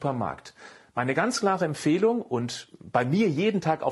Supermarkt. Meine ganz klare Empfehlung und bei mir jeden Tag auf